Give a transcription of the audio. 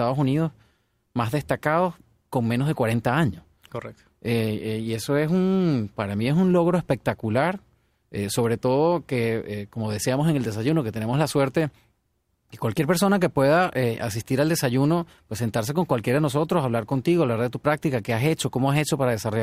Estados Unidos más destacados con menos de 40 años. Correcto. Eh, y eso es un, para mí es un logro espectacular, sobre todo que, como decíamos en el desayuno, que tenemos la suerte que cualquier persona que pueda asistir al desayuno, pues sentarse con cualquiera de nosotros, hablar contigo, hablar de tu práctica, qué has hecho, cómo has hecho para desarrollar